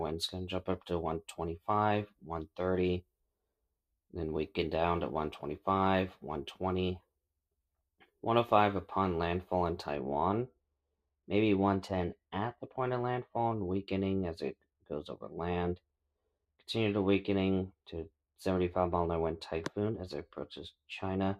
winds. Gonna jump up to 125, 130, then weaken down to 125, 120, 105 upon landfall in Taiwan, maybe 110 at the point of landfall and weakening as it goes over land. Continue to weakening to 75 mile an hour wind typhoon as it approaches China